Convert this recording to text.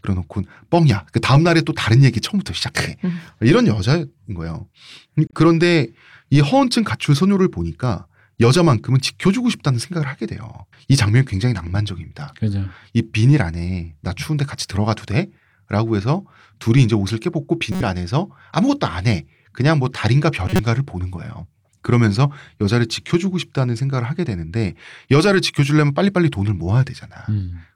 그래놓고 뻥이야. 그 다음 날에 또 다른 얘기 처음부터 시작해. 음. 이런 여자인 거예요. 그런데 이 허언증 가출 소녀를 보니까 여자만큼은 지켜주고 싶다는 생각을 하게 돼요. 이 장면이 굉장히 낭만적입니다. 그죠. 이 비닐 안에 나 추운데 같이 들어가도 돼? 라고 해서 둘이 이제 옷을 깨벗고 비닐 안에서 아무것도 안 해. 그냥 뭐 달인가 별인가를 보는 거예요. 그러면서 여자를 지켜주고 싶다는 생각을 하게 되는데 여자를 지켜주려면 빨리빨리 돈을 모아야 되잖아. 음.